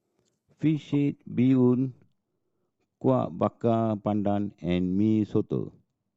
fish head bee hoon Kuih Bakar Pandan and Mee Soto